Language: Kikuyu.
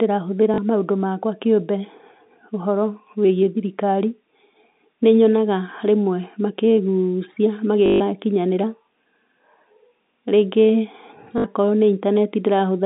ndĩrahũthĩra maũndũ makwa kĩũmbe ũhoro wĩgiĩ thirikari nĩnyonaga rĩmwe makĩĩgucia mangĩgakinyanĩra, rĩngi akorwo nĩ intaneti ndĩrahũthĩra